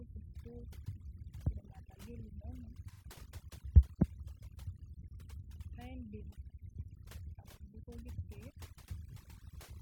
orkurto irng'anayio linono naidim atubukoki irkeek